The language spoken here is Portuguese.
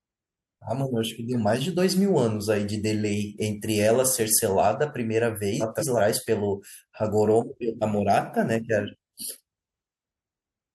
Ah, mano, eu acho que deu mais de dois mil anos aí de delay entre ela ser selada a primeira vez lá atrás pelo Hagoromo e a Murata, né? Que era-